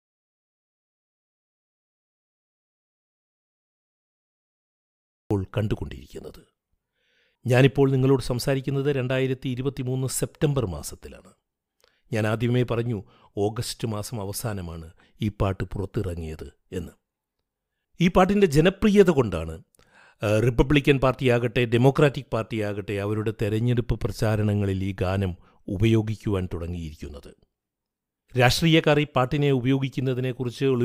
ഇപ്പോൾ കണ്ടുകൊണ്ടിരിക്കുന്നത് ഞാനിപ്പോൾ നിങ്ങളോട് സംസാരിക്കുന്നത് രണ്ടായിരത്തി ഇരുപത്തി മൂന്ന് സെപ്റ്റംബർ മാസത്തിലാണ് ഞാൻ ആദ്യമേ പറഞ്ഞു ഓഗസ്റ്റ് മാസം അവസാനമാണ് ഈ പാട്ട് പുറത്തിറങ്ങിയത് എന്ന് ഈ പാട്ടിൻ്റെ ജനപ്രിയത കൊണ്ടാണ് റിപ്പബ്ലിക്കൻ പാർട്ടിയാകട്ടെ ഡെമോക്രാറ്റിക് പാർട്ടിയാകട്ടെ അവരുടെ തെരഞ്ഞെടുപ്പ് പ്രചാരണങ്ങളിൽ ഈ ഗാനം ഉപയോഗിക്കുവാൻ തുടങ്ങിയിരിക്കുന്നത് രാഷ്ട്രീയക്കാർ ഈ പാട്ടിനെ ഉപയോഗിക്കുന്നതിനെക്കുറിച്ച്